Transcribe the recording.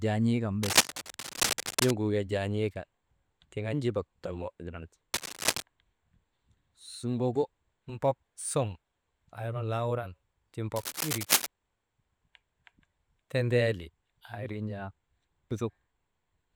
jaan̰ii kan bes n̰oguu yak jaan̰ii kan tiŋ an njibak turŋo irnu ti, suŋogu mbok suŋ aa irnu laa wuran ti mbok iri, tendeeli aa irin jaa lutok